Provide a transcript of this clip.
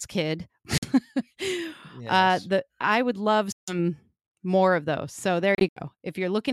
kid, uh, yes. uh the I would love some more of those. So there you go. If you're looking